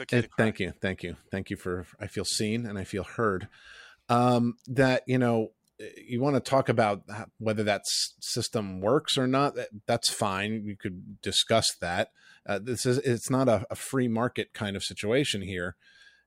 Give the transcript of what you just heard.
okay. Eh, thank you, thank you, thank you for. I feel seen and I feel heard. Um, that you know, you want to talk about whether that system works or not that's fine we could discuss that uh, this is it's not a, a, free market kind of situation here